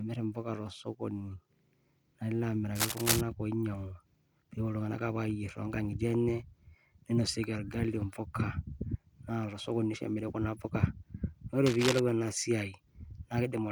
amir mpuka tosokoni, amiraki ltunganak oinyangu nitoki ltunganak apuo ayier toonkajijik ,neinosieki orgali ompuka, ainosie kuna puka, ore peiyolou ena siaai na kidim